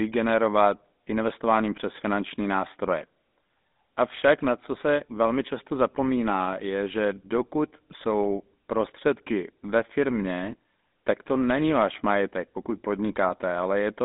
vygenerovat investováním přes finanční nástroje. Avšak na co se velmi často zapomíná, je, že dokud jsou prostředky ve firmě, tak to není váš majetek, pokud podnikáte, ale je to